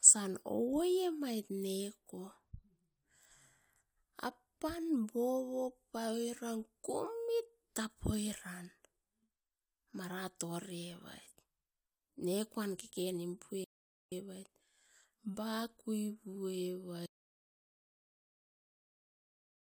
osan ou oiemait neko. Apan bobo pai oran kumit tapoi ran mara tori evait nekoan keke nim puevait bakui pue bait